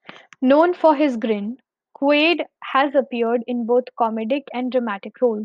Known for his grin, Quaid has appeared in both comedic and dramatic roles.